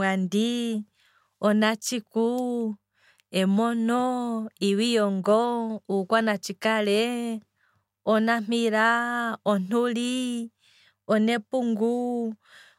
oniimwandi, onatshiku, emono, iiwiiyongo, ukwanatshikale, onampila, ontuli, onepungu,